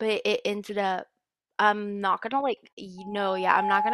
but it ended up I'm not gonna like y no, yeah, I'm not gonna